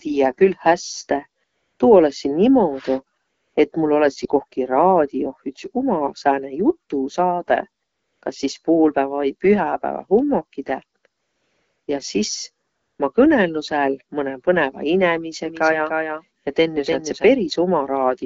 tiiä külq häste. Tuu olõssiq niimoodu, et mul olõssiq kohki raadioh üts uma sääne jutusaadõq kas sis puulpäävä vai pühäpäävä hummokidõ. Ja sis ma kõnõlnuq sääl mõnõ põnõva inemisegaq ja. Ja tennüq sääntse peris uma